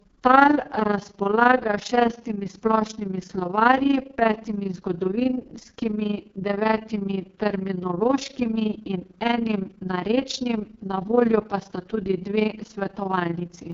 Portal razpolaga s šestimi splošnimi slovarji, petimi zgodovinskimi, devetimi terminološkimi in enim narečnim, na voljo pa sta tudi dve svetovalnici.